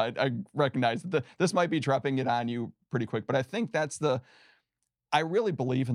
I, I recognize that the, this might be dropping it on you pretty quick, but I think that's the, I really believe in